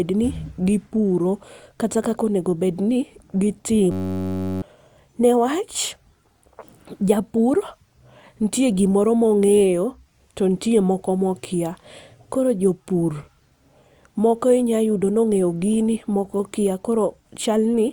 bed ni gi puro kata kaka onego bed ni gi timo , ne wach japur nitie gi moro ma ong'eyo to nitie moro ma okia. Koro jopur moko inya yudo ni ongeyo gi koko okia. Koro chal ni